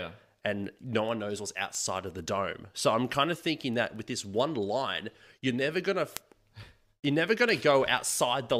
And no one knows what's outside of the dome. So I'm kind of thinking that with this one line, you're never going to you're never going to go outside the